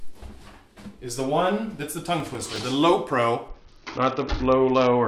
is the one that's the tongue twister, the LowePro, not the Low Low or